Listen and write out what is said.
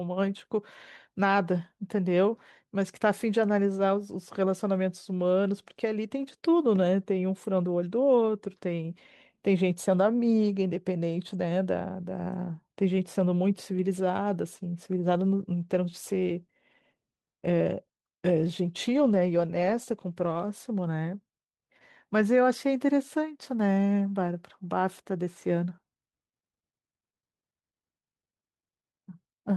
romântico, nada, entendeu? Mas que está afim de analisar os, os relacionamentos humanos, porque ali tem de tudo, né? Tem um furando o olho do outro, tem, tem gente sendo amiga, independente, né? Da, da... Tem gente sendo muito civilizada, assim, civilizada no- em termos de ser eh, gentil, né? E honesta com o próximo, né? Mas eu achei interessante, né, Bárbara? O BAFTA desse ano.